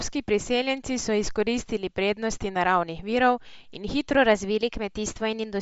priseljenci so izkoristili prednosti naravnih virov in hitro razvili kmetijstvo in